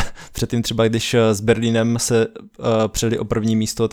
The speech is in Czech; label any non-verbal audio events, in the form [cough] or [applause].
[laughs] předtím třeba, když eh, s Berlínem se uh, eh, přeli o první místo, tak